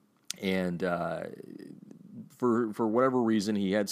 And uh, for for whatever reason he had